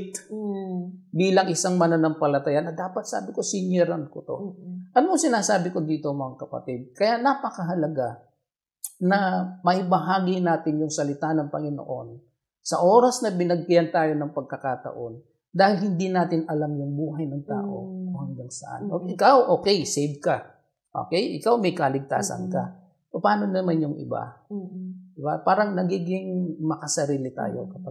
mm. bilang isang mananampalataya na dapat sabi ko siniran ko to. Mm-hmm. Ano sinasabi ko dito mga kapatid? Kaya napakahalaga na maibahagi natin yung salita ng Panginoon sa oras na binagkian tayo ng pagkakataon dahil hindi natin alam yung buhay ng tao mm. hanggang saan. Mm-hmm. Ikaw, okay, saved ka. Okay, ikaw may kaligtasan mm-hmm. ka paano naman yung iba? Mm-hmm. Diba? Parang nagiging makasarili tayo kapag